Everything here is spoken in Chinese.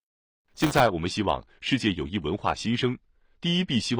现在我们希望世界有一文化新生。第一，必希